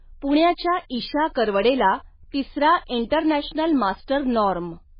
पुण्याच्या ईशा करवडेला तिसरा इंटरनॅशनल मास्टर नॉर्म